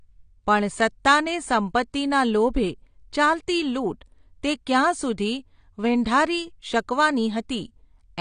પણ સત્તા ને સંપત્તિના લોભે, ચાલતી લૂટ, તે ક્યાં સુધી વેંઢારી, શકવાની હતી,